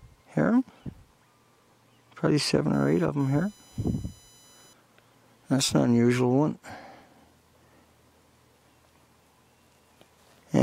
Hear them? Probably seven or eight of them here. That's an unusual one.